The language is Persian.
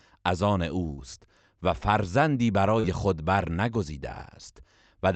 از آن اوست و فرزندی برای خود بر نگزیده است و